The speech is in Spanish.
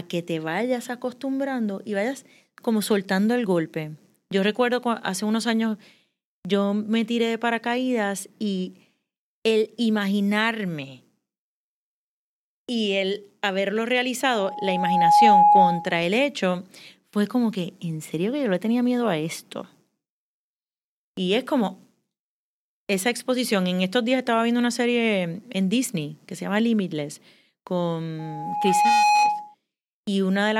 que te vayas acostumbrando y vayas como soltando el golpe. Yo recuerdo hace unos años yo me tiré de paracaídas y el imaginarme y el haberlo realizado, la imaginación contra el hecho, fue como que, ¿en serio que yo le tenía miedo a esto? Y es como esa exposición. En estos días estaba viendo una serie en Disney que se llama Limitless con Chris Hemsworth. Y una de las